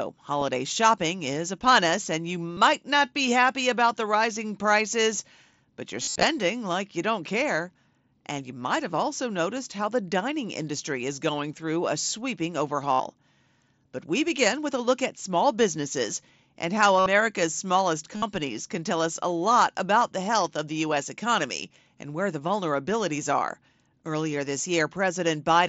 holiday shopping is upon us, and you might not be happy about the rising prices, but you're spending like you don't care. And you might have also noticed how the dining industry is going through a sweeping overhaul. But we begin with a look at small businesses and how America's smallest companies can tell us a lot about the health of the U.S. economy and where the vulnerabilities are. Earlier this year, President Biden